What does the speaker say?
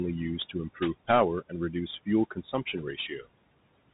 used to improve power and reduce fuel consumption ratio.